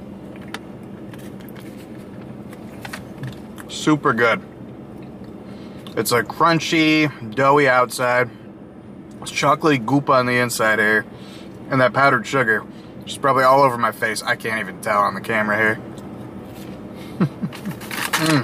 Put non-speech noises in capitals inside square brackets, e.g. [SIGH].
Super good. It's a crunchy, doughy outside. It's chocolatey goop on the inside here. And that powdered sugar. It's probably all over my face. I can't even tell on the camera here. [LAUGHS] mm.